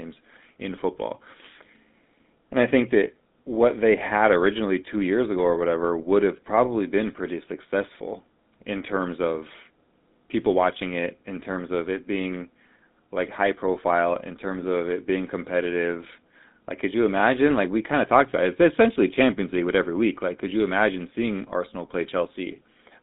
names in football. And I think that what they had originally two years ago or whatever would have probably been pretty successful in terms of people watching it in terms of it being like high profile, in terms of it being competitive. Like, could you imagine? Like, we kind of talked about it. It's essentially Champions League with every week. Like, could you imagine seeing Arsenal play Chelsea?